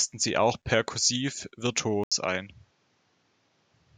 sie auch perkussiv virtuos ein.